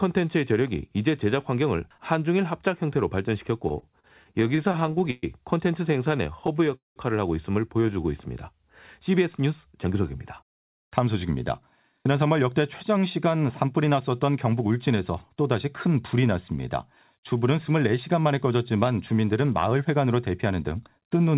컨텐츠의 저력이 이제 제작 환경을 한중일 합작 형태로 발전시켰고 여기서 한국이 컨텐츠 생산의 허브 역할을 하고 있음을 보여주고 있습니다. CBS 뉴스 장규석입니다. 다음 소식입니다. 지난 3월 역대 최장 시간 산불이 났었던 경북 울진에서 또다시 큰 불이 났습니다. 주불은 24시간 만에 꺼졌지만 주민들은 마을 회관으로 대피하는 등 뜬눈으로